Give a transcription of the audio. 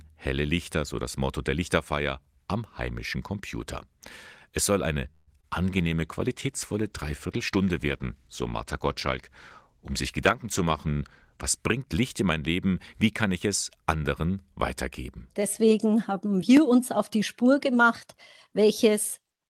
helle Lichter, so das Motto der Lichterfeier am heimischen Computer. Es soll eine angenehme, qualitätsvolle Dreiviertelstunde werden, so Martha Gottschalk, um sich Gedanken zu machen, was bringt Licht in mein Leben? Wie kann ich es anderen weitergeben? Deswegen haben wir uns auf die Spur gemacht, welches